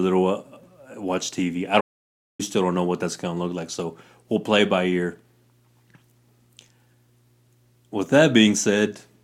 little, uh, watch TV. I still don't know what that's gonna look like. So we'll play by ear. With that being said,